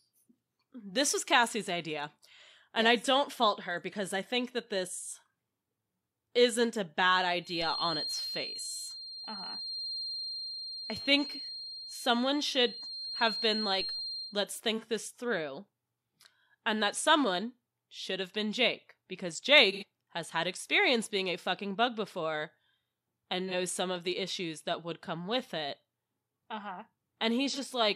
this was Cassie's idea. And yes. I don't fault her because I think that this isn't a bad idea on its face. Uh-huh. I think someone should have been like, let's think this through. And that someone should have been Jake because Jake has had experience being a fucking bug before and knows some of the issues that would come with it. Uh huh. And he's just like,